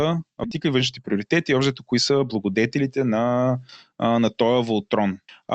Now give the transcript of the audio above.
политика и външните приоритети, общото кои са благодетелите на, а, на този Волтрон.